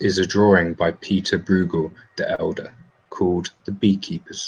is a drawing by Pieter Bruegel the Elder called "The Bee-Keepers".